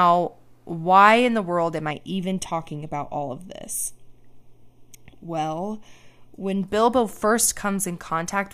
why in the world am I even talking about all of this? Well, when Bilbo first comes in contact